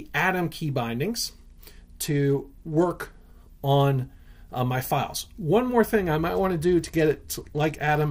Atom key bindings to work on uh, my files. One more thing I might want to do to get it to, like Atom